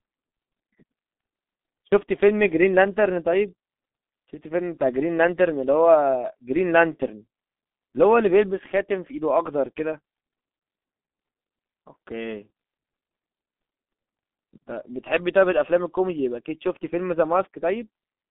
شفتي فيلم جرين لانترن طيب شفت فيلم بتاع جرين لانترن اللي هو جرين لانترن اللي هو اللي بيلبس خاتم في ايده اخضر كده اوكي ط- بتحبي طيب الافلام الكوميدي يبقى اكيد شفتي فيلم ذا ماسك طيب